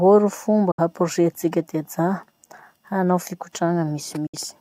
Ahoa ro fomba hamporosihatsika ty ajà hanao fikotrana misimisy?